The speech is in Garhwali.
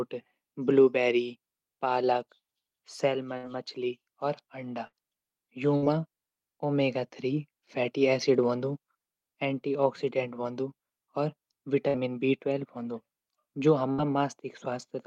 ब्लूबैरी, पालक, स्लैमैन मछली, और अंडा। यू ओमेगा ३ फैटी एसिड होंदू एंटीओकसिडैट होंदू। और बिटामिन बी १२ होंदू। जू हमरू मानसिक स्वास्थ्य